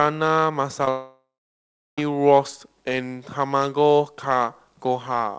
Chana Masala Currywurst and Tamago Kake Gohan